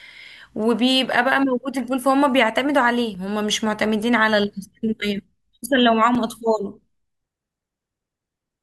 وبيبقى بقى موجود البول فهم بيعتمدوا عليه هم مش معتمدين على المصريين خصوصا لو معاهم اطفال